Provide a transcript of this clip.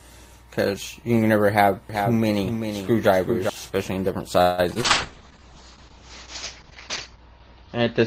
because you can never have too many screwdrivers, especially in different sizes. And this